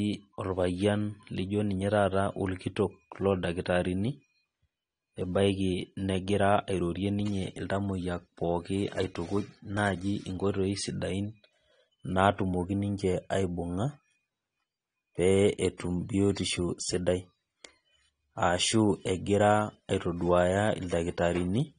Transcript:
taata olpayian naa kajo ninye taata olkitok loo ildakitarini, ebaiki negira ninye airorie iltamwoiya pookin aitukuj naaji inkoitoi sidain natumoki ninche aibung'a, pee etum biotisho sidai. Aashu egira ninye aitaduaya ildakitarini